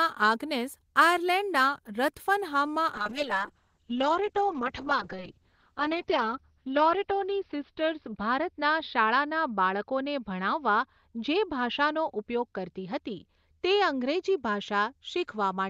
Agnes આર્યલેન્ડના રથફર્નહામમાં આવેલા લોરેટો મઠમાં ગઈ અને ત્યાં લોરેટોની સિસ્ટર્સ ભારતના શાળાના બાળકોને ભણાવવા જે ભાષાનો ઉપયોગ કરતી હતી તે અંગ્રેજી ભાષા શીખવા